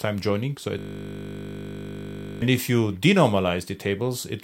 time joining, so it And if you denormalize the tables, it